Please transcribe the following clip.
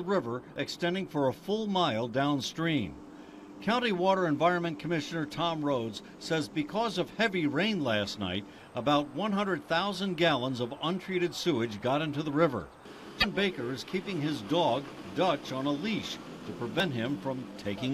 river extending for a full mile downstream. County Water Environment Commissioner Tom Rhodes says because of heavy rain last night, about 100,000 gallons of untreated sewage got into the river. John Baker is keeping his dog, Dutch, on a leash to prevent him from taking